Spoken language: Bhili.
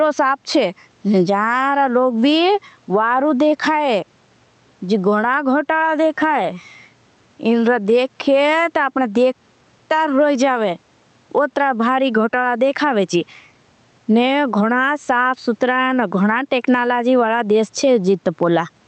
साप छे। जान लोग भी वारू देखाए जी घणा घटला देखाए इन्हें देखे ता आपने। देखतार रोई जावें उत्तरा भारी घटला देखावें जी। ने घणा साप सुत्रा और घणा टेकनालाजी वाला देश छे जी तपोला।